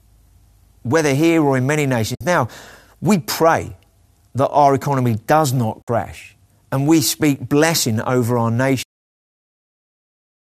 whether here or in many nations? Now, we pray that our economy does not crash and we speak blessing over our nation.